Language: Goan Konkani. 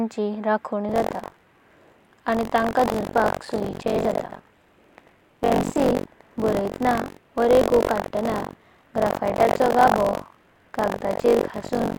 ताची रखणां जातां आनी ताका धरपाक सोयीचें जातां। पेन्सिलाना बरायतानां वा रेखो कडातानां ग्रेफाइटाचो घाभो कागदाचेरा घांसून